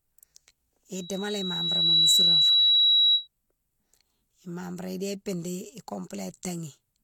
idimo lé mabrama mo souranfo, mabrama idé bidi icomplé tanghi,